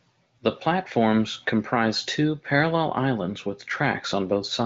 The platforms comprise two parallel islands with tracks on both